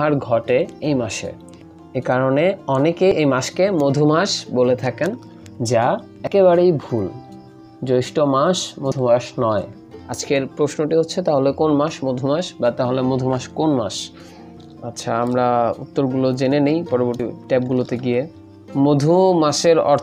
ঘটে এই মাসে এ কারণে অনেকেই এই মাসকে মধুমাস বলে থাকেন যা একেবারেই ভুল জ্যৈষ্ঠ মাস মধুমাস নয় আজকের প্রশ্নটি হচ্ছে তাহলে কোন মাস মধুমাস বা তাহলে মধুমাস কোন মাস আচ্ছা আমরা উত্তরগুলো জেনে নেই পরবর্তী ট্যাবগুলোতে গিয়ে মধু মাসের অর্থ